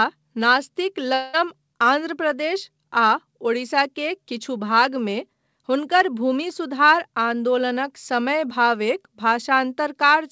नास्तिक लवनम आन्ध्र प्रदेश आ उड़ीसा के किछु भागमे हुनकर भूमि सुधार आन्दोलनक समय भावेक भाषान्तरकार